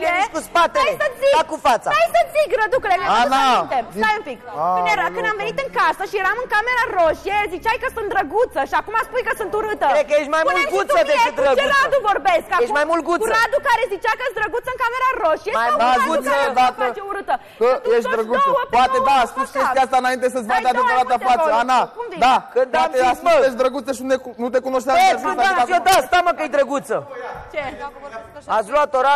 nici cu spatele, să zic, da cu fața. Stai să zic, răducule, mi-am Ana, aminte. Stai un pic. A, când, era, când am venit în casă și eram în camera roșie, ziceai că sunt drăguță și acum spui că sunt urâtă. Cred că ești mai mult guță decât drăguță. Cu ce Radu vorbesc acum? Ești mai mult Cu Radu care zicea că ești drăguță în camera roșie mai sau cu Radu care face urâtă. Că ești drăguț. Poate da, a spus chestia asta înainte să-ți vadă adevărata față. Ana, da, poate a da, spus că ești drăguță și nu te cunoșteam. Băi, da, da, adică da stai mă că e drăguță. Ce? Ați luat o